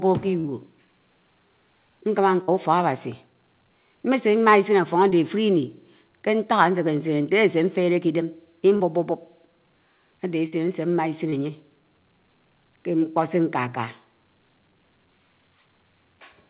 m̃mesẽ mm̃a īsinhe ãfo̱ àde ãfuri ini kẽ ntãk ãseke ñsine ñtele áse ãfele kẽ ídem, lbo̱bo̱-bo̱d, ãde ãsin ãsemã īsine̱ ãnye, ké ñkpo̱ se ñkakā.